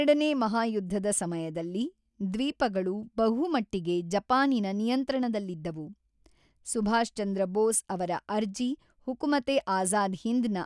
ಎರಡನೇ ಮಹಾಯುದ್ಧದ ಸಮಯದಲ್ಲಿ, ದ್ವೀಪಗಳು ಬಹುಮಟ್ಟಿಗೆ ಜಪಾನಿನ ನಿಯಂತ್ರಣದಲ್ಲಿದ್ದವು, ಸುಭಾಷ್ ಚಂದ್ರ ಬೋಸ್ ಅವರ ಅರ್ಜಿ ಹುಕುಮತ್-ಎ-ಆಜಾದ್ ಹಿಂದ್ ನ